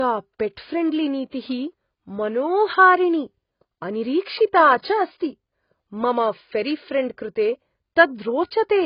Pet ऴ्रेण्ड्लीनीतिः मनोहारिणी, अनिरीक्षिता च अस्ति मम ऴरीऴ्रेण्ड् कृते तत् रोचते!